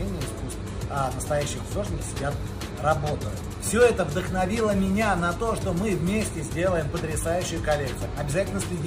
искусства, а настоящие художники сидят работаю. Все это вдохновило меня на то, что мы вместе сделаем потрясающую коллекцию. Обязательно следите